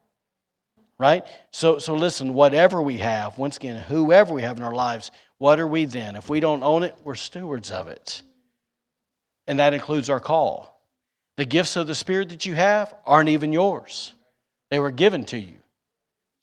Right? So, so listen, whatever we have, once again, whoever we have in our lives, what are we then? If we don't own it, we're stewards of it. And that includes our call. The gifts of the Spirit that you have aren't even yours, they were given to you.